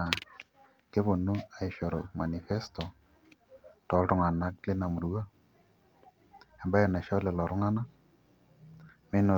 keponu aishoru manifesto toltung'anak lina murua embaye naisho lelo tung'anak meinoto